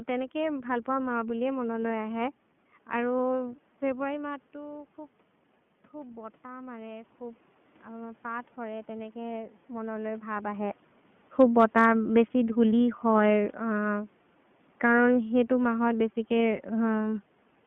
तेनेके भल्प मा बुले मनलोए है। अरो फवोरि मतुत् खुब् बोत मरे खुब् पत् होरे तेनेके मनलोए भब है खुब् बोत बेसि धुलि होरे करन् हेतु। मह बेसिके